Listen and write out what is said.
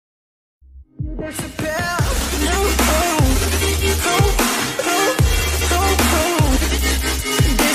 Worship